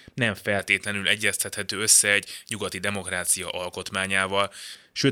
nem feltétlenül egyeztethető össze egy nyugati demokrácia alkotmányával. Sőt,